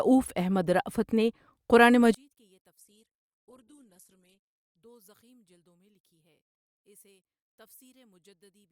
رؤف احمد رافت نے قرآن مجید کی یہ تفسیر اردو نثر میں دو ضخیم جلدوں میں لکھی ہے اسے تفسیر مجددی